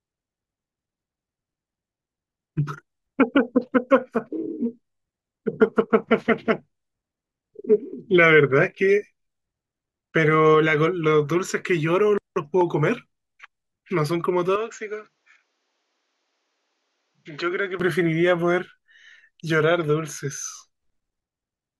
La verdad es que, pero la co- los dulces que lloro los puedo comer, no son como tóxicos. Yo creo que preferiría poder llorar dulces.